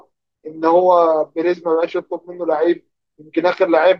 إن هو بيريز ما بقاش يطلب منه لعيب يمكن آخر لعيب